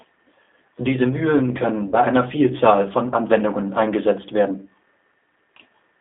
Diese Mühlen können einer Vielzahl von Anwendungen eingesetzt werden.